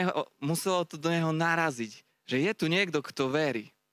neho, muselo to do neho naraziť, že je tu niekto, kto verí.